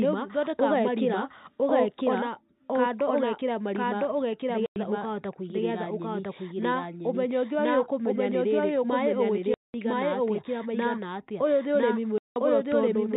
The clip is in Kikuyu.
nĩ ũthondekaga marima ũgekĩra, ona kando ũgekĩra marima, nĩgetha ũkahota kũigĩrĩra nyeni. Na ũmenyo ũngĩ ũkũmenya nĩ rĩrĩ, maaĩ ũgũĩkĩra maigana atĩa. Na, ũyũ nĩ ũrĩmĩ mwega tondũ nĩ